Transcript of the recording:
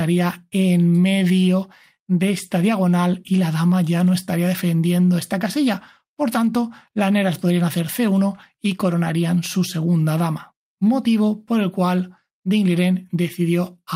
estaría en medio de esta diagonal y la dama ya no estaría defendiendo esta casilla. Por tanto, las negras podrían hacer C1 y coronarían su segunda dama, motivo por el cual Dingliren decidió